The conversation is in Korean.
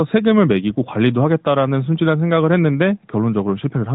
세금을 매기고 관리도 하겠다라는 순진한 생각을 했는데 결론적으로 실패를 한